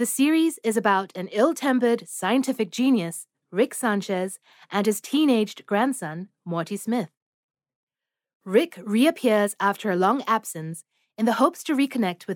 The series is about an ill tempered scientific genius, Rick Sanchez, and his teenaged grandson, Morty Smith. Rick reappears after a long absence in the hopes to reconnect with